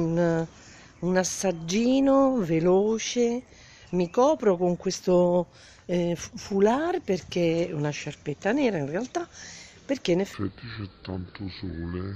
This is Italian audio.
un, assaggino veloce mi copro con questo eh, foulard perché una sciarpetta nera in realtà perché in effetti c'è tanto sole